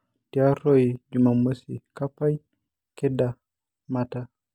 te Arroi Jumamosi; Kapai, Nkida, Mata